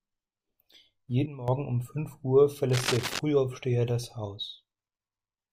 Jeden Morgen um fünf Uhr verlässt der Frühaufsteher das Haus.